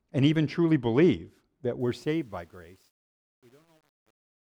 and even truly believe that we're saved by grace, we don't always live like